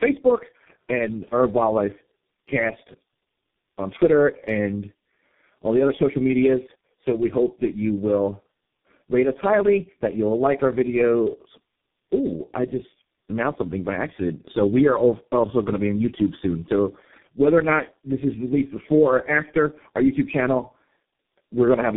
Facebook and Urban Wildlife Cast on Twitter and all the other social medias. So we hope that you will rate us highly, that you'll like our videos. Oh, I just announced something by accident. So we are also going to be on YouTube soon. So whether or not this is released before or after our YouTube channel, we're going to have a